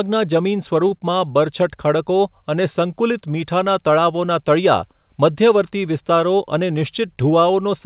જમીનસ્વરૂપમાં બરછટ ખડકો અને સંકુલિત મીઠાના તળાવોના તળિયા, મધ્યવર્તી વિસ્તારો અને નિશ્ચિત ઢૂવાઓનો